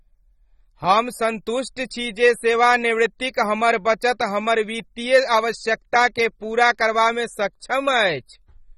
हम सन्तुष्ट छी जे सेवानिवृत्तिक हमर बचत हमर वित्तीय आवश्यकताकेँ पूरा करबामे सक्षम अछि।